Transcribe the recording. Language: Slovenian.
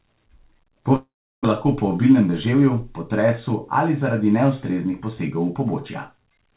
lahko po obilnem deževju, potresu ali zaradi neustreznih posegov v pobočja.